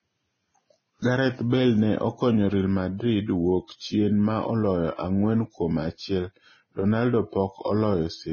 Gareth Bale ne okonyo Real madrid wuok chien ma oloyo ang'wen kuom achiel, Ronaldo pok oloyo